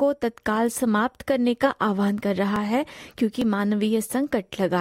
को तत्काल समाप्त करने का आह्वान कर रहा है क्योंकि मानवीय संकट